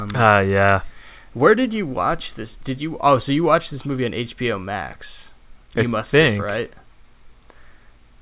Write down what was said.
uh, yeah. Where did you watch this? Did you? Oh, so you watched this movie on HBO Max. You I must think. Have, right?